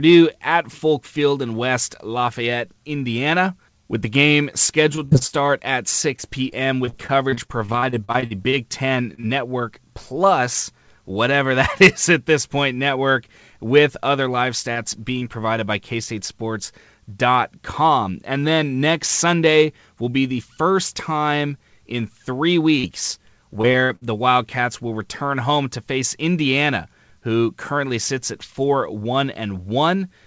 Purdue at Folk Field in West Lafayette, Indiana, with the game scheduled to start at 6 p.m. with coverage provided by the Big Ten Network Plus whatever that is at this point network with other live stats being provided by kstatesports.com. And then next Sunday will be the first time in 3 weeks where the Wildcats will return home to face Indiana who currently sits at 4 1 and 1